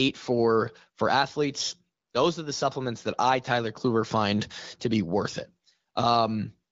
eight for for athletes. Those are the supplements that I, Tyler Kluber, find to be worth it. Um,